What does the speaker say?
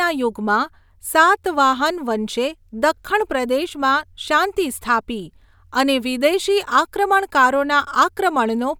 યુગમાં, સાતવાહન વંશે દખ્ખણ પ્રદેશમાં શાંતિ સ્થાપી અને વિદેશી આક્રમણકારોના આક્રમણનો